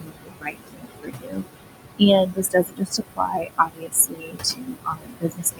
even the right thing for you? And this doesn't just apply, obviously, to online business managers.